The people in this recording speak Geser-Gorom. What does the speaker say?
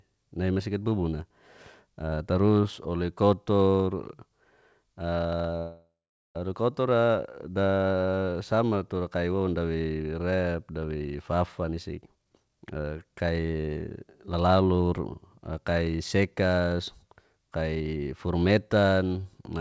nai masikit bubun na. a tarus ole kotor a ole kotor a da sama tura kai woun dawei rep dawei fafan isik a kai lalalur, kai sekas, kai furmetan,